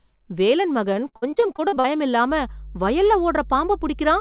வேலன் மகன் கொஞ்சம் கூட பயமில்லாம வயல்ல ஓடற பாம்ப புடிக்காரன்.